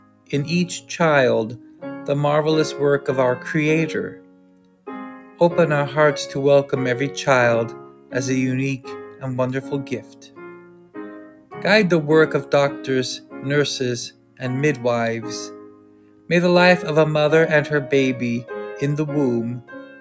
in each child the marvelous work of our Creator Open our hearts to welcome every child as a unique and wonderful gift. Guide the work of doctors, nurses, and midwives. May the life of a mother and her baby in the womb